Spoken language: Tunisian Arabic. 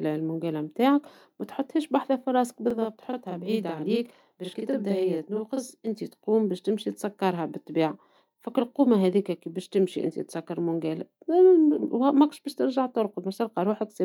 وتجنب الشاشات قبل النوم. نجم تحط منبه بعيد عليك، وبهذا لازم تقوم. ومن بعد، ممكن تتناول فطور